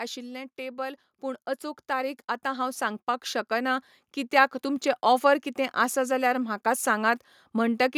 आशिल्लें टेबल पूण अचूक तारीख आता हांव सांगपाक शकना कित्याक तुमचें ऑफर कितें आसा जाल्यार म्हाका सांगात म्हणटकीर